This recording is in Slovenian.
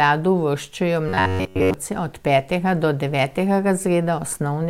skladu uvrščajo mlade pevce od petega do devetega razreda osnovne